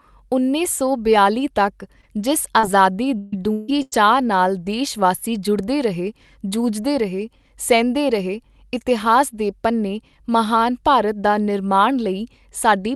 ਉੱਨੀ ਸੌ ਬਿਆਲ਼ੀ ਤੱਕ ਜਿਸ ਆਜ਼ਾਦੀ ਦੀ ਡੂੰਘੀ ਚਾਹ ਨਾਲ ਦੇਸ਼ ਵਾਸੀ ਜੁੜਦੇ ਰਹੇ, ਜੂਝਦੇ ਰਹੇ, ਸਹਿੰਦੇ ਰਹੇ, ਇਤਿਹਾਸ ਦੇ ਪੰਨੇ ਮਹਾਨ ਭਾਰਤ ਦਾ ਨਿਰਮਾਣ ਲਈ ਸਾਡੀ